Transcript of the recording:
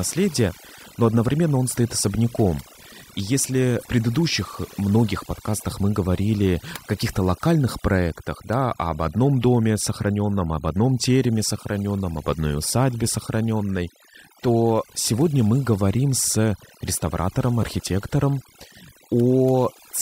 наследия, но одновременно он стоит особняком. И если в предыдущих многих подкастах мы говорили о каких-то локальных проектах, да, об одном доме сохраненном, об одном тереме сохраненном, об одной усадьбе сохраненной, то сегодня мы говорим с реставратором, архитектором о